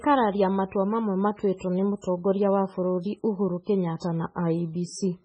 magĩkararia matua mamwe matuĩtwo nĩ mũtongoria wa bũrũri Uhuru Kenyatta na IEBC.